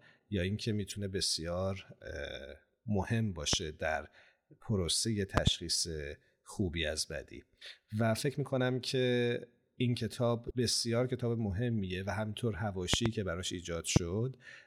یا اینکه میتونه بسیار مهم باشه در پروسه تشخیص خوبی از بدی و فکر میکنم که این کتاب بسیار کتاب مهمیه و همینطور هواشی که براش ایجاد شد